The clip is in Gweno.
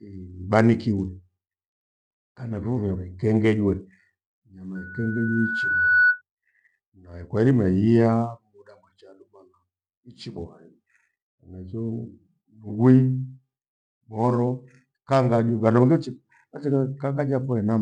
ibanikiwe kanapho vewe ikengejwe. Nyama ikeghegwe ni- ichilola na kwairima iiya muda mwachalu luvana, hichiboahi. Henaicho bungwi moro ikangajwe gharomechi nachigha kaghaja foenambari